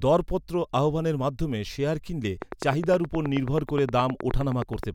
দরপত্র আহ্বানের মাধ্যমে শেয়ার কিনলে, চাহিদার ওপর নির্ভর করে দাম ওঠানামা করতে